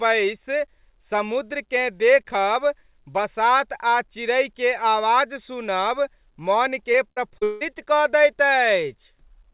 बैसि समुद्रकेँ देखब, बसात आ चिड़ै के आवाज सुनब मनकेँ प्रफुल्लित कऽ दैत अछि।